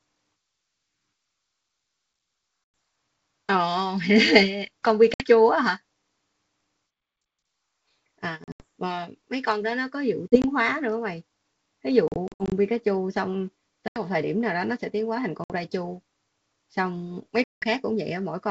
ồ mày thích hệ con Pikachu á hả à mà mấy con đó nó có vụ tiến hóa nữa mày ví dụ con Pikachu xong tới một thời điểm nào đó nó sẽ tiến hóa thành con Raichu xong mấy khác cũng vậy á mỗi con